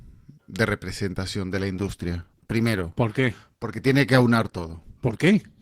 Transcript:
representación de la industria. Primero. ¿Por qué? Porque tiene que aunar todo. ¿Por qué?